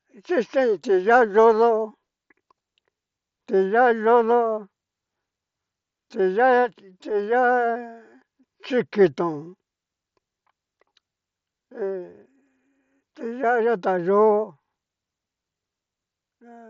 yixaiin ti'yá yodó, tiyá yodó, tiyá tiyá chikitón, tiyá yata xó, he.